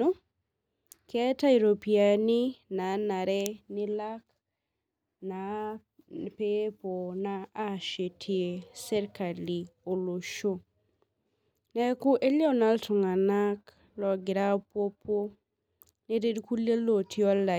keetae iropiyiani nanare nilak pepuo ashetie serkali olosho neaku elio ma ltunganak ogira apuopuo